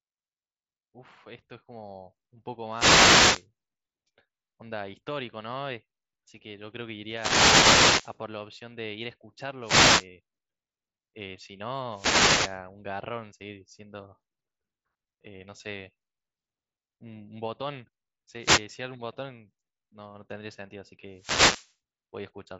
Uf, esto es como un poco más eh, onda histórico, ¿no? Eh, así que yo creo que iría a por la opción de ir a escucharlo, porque eh, si no, sería un garrón seguir siendo, eh, no sé, un, un botón. Si, eh, si era un botón, no, no tendría sentido, así que voy a escucharlo.